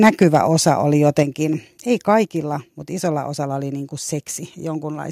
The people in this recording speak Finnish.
näkyvä osa oli jotenkin, ei kaikilla, mutta isolla osalla oli niin kuin seksi, jonkunlaiset